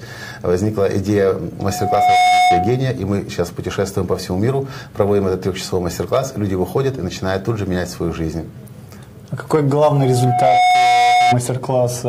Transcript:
возникла идея мастер-класса «Разбуди все гения», и мы сейчас путешествуем по всему миру, проводим этот трехчасовой мастер-класс, люди выходят и начинают тут же менять свою жизнь. А какой главный результат э, этого мастер-класса?